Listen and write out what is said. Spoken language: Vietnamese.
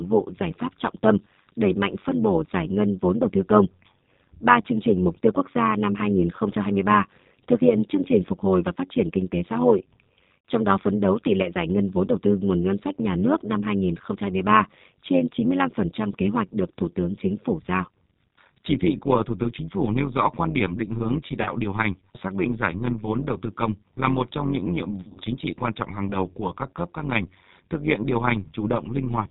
vụ giải pháp trọng tâm, đẩy mạnh phân bổ giải ngân vốn đầu tư công. Ba chương trình mục tiêu quốc gia năm 2023 thực hiện chương trình phục hồi và phát triển kinh tế xã hội trong đó phấn đấu tỷ lệ giải ngân vốn đầu tư nguồn ngân sách nhà nước năm 2023 trên 95% kế hoạch được Thủ tướng Chính phủ giao. Chỉ thị của Thủ tướng Chính phủ nêu rõ quan điểm định hướng chỉ đạo điều hành, xác định giải ngân vốn đầu tư công là một trong những nhiệm vụ chính trị quan trọng hàng đầu của các cấp các ngành, thực hiện điều hành chủ động, linh hoạt,